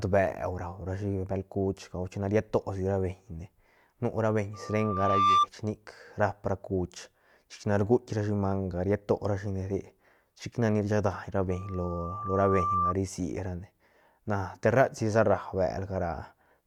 beu raurashi bel chuchga o chine riet tosi ra beñne nu ra beñ srenga ra lleich nic rap ra chuch china rguitk ra shi manga riet to ra shine re chic nac ni rshadañ ra beñne lo ra beñga ri si rane na terrat si sa rra belga ra